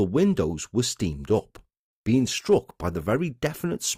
windows were steamed up, being struck by the very definite